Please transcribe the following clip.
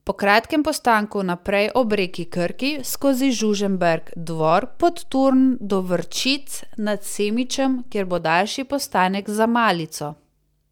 Po kratkem postanku naprej ob reki Krki skozi Žužemberk, Dvor, Podturn do Vrčic nad Semičem, kjer bo daljši postanek za malico.